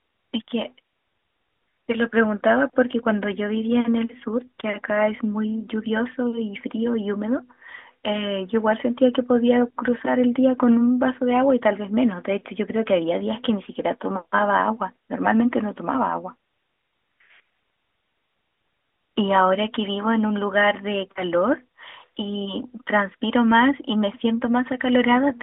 Es que Te lo preguntaba porque cuando yo vivía en el sur, que acá es muy lluvioso y frío y húmedo, eh, yo igual sentía que podía cruzar el día con un vaso de agua y tal vez menos. De hecho, yo creo que había días que ni siquiera tomaba agua. Normalmente no tomaba agua. Y ahora que vivo en un lugar de calor y transpiro más y me siento más acalorada, te